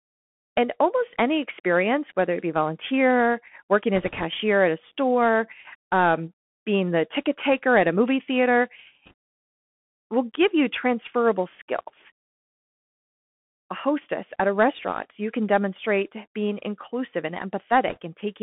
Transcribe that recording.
And almost any experience, whether it be volunteer, working as a cashier at a store, um, being the ticket taker at a movie theater, will give you transferable skills a hostess at a restaurant, you can demonstrate being inclusive and empathetic and taking